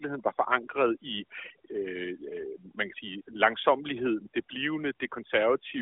virkeligheden var forankret i, øh, øh man kan sige, langsomligheden, det blivende, det konservative.